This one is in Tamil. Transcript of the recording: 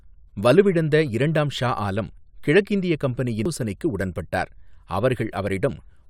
வலுவிழந்த இரண்டாம் ஷா ஆலம் கிழக்கிந்திய கம்பெனியின் ஆலோசனைக்கு உடன்பட்டார், அவர்கள் அவரிடம்